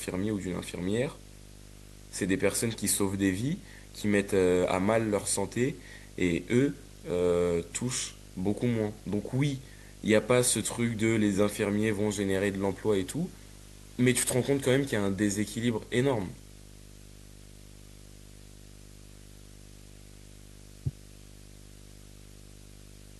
infirmier ou d'une infirmière, c'est des personnes qui sauvent des vies, qui mettent euh, à mal leur santé et eux euh, touchent beaucoup moins. Donc oui, il n'y a pas ce truc de les infirmiers vont générer de l'emploi et tout, mais tu te rends compte quand même qu'il y a un déséquilibre énorme.